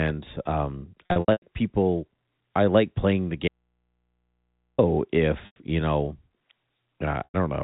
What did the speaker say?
and um I like people I like playing the game oh, if, you know, uh, don't